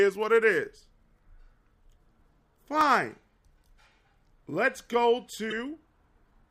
is what it is. Fine. Let's go to